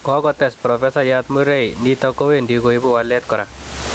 Kokotes Profesayat Murray:Nitok ko wendi koibu walet kora.